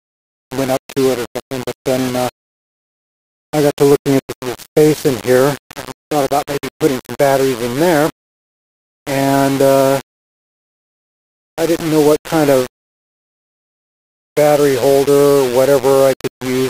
went up to it or something but then uh, I got to looking at this little space in here and thought about maybe putting some batteries in there and uh, I didn't know what kind of battery holder or whatever I could use